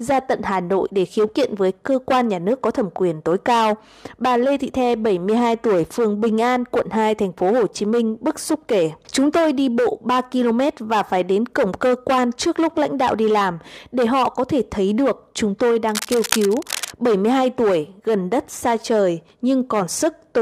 ra tận Hà Nội để khiếu kiện với cơ quan nhà nước có thẩm quyền tối cao. Bà Lê Thị The, 72 tuổi, phường Bình An, quận 2, thành phố Hồ Chí Minh bức xúc kể: "Chúng tôi đi bộ 3 km và phải đến cổng cơ quan trước lúc lãnh đạo đi làm để họ có thể thấy được chúng tôi đang kêu cứu. 72 tuổi, gần đất xa trời, nhưng còn sức tôi